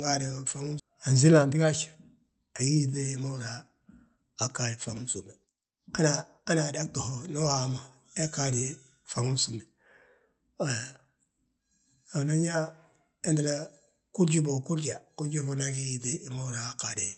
gaadi bfaŋi ansílanti gaaj, agí yíŧe hi ma húri yaa aa ggaadi bfaŋi bsúme. Hana adagtu ho ndu haa ma, hee gaadi bfaŋi bsúme. Unan yaa hentele, gurji go, gurja, gurji fana gí yíŧe hi ma húri yaa, aa gaade